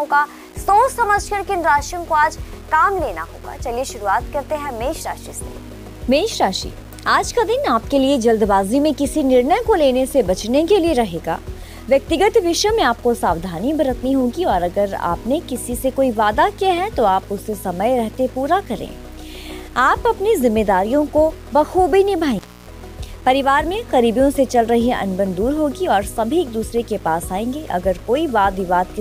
होगा सोच समझ कर किन राशियों को आज काम लेना होगा चलिए शुरुआत करते हैं मेष राशि से मेष राशि आज का दिन आपके लिए जल्दबाजी में किसी निर्णय को लेने से बचने के लिए रहेगा व्यक्तिगत विषय में आपको सावधानी बरतनी होगी और अगर आपने किसी से कोई वादा किया है तो आप उसे समय रहते पूरा करें आप अपनी जिम्मेदारियों को बखूबी निभाएंगे परिवार में करीबियों से चल रही अनबन दूर होगी और सभी एक दूसरे के पास आएंगे अगर कोई वाद विवाद की